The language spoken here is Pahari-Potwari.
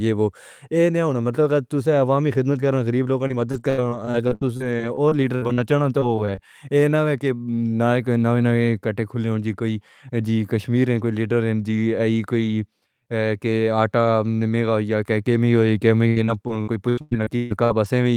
آئے ہو۔ ایسا نہ ہونا مطلب ہے کہ عوامی خدمت کرنا، غریب لوگوں کی مدد کر رہا ہے اور لیڈر بننا چاہنا تو ہوا ہے یہ نا ہے کہ نہ ہی نہ ہی کٹے کھلے ہوئے ہیں، کوئی جی کشمیر ہے، کوئی لیڈر ہیں، جی ہے کوئی کہ آنٹہ میرا ہوگا کہ کیا ہوئی ہوئی ہے کہ کوئی پوچھنے نہ کی نکاح باس ہے ہوئی